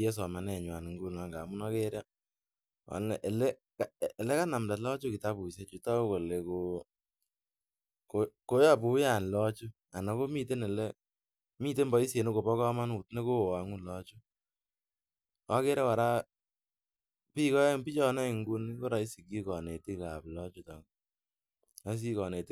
en somanenywan ingunon ngamun agere elekanamnda loochu kitabusiechu, tagu kole koyabu wiyan lagocho ana komiten ele, miten boisiet nekobo kamanut nekowangu lagochu. Agere kora biik aeng. Biichon aeng nguni ko raisi ki kanetikab loochuton. Raisi ki konetik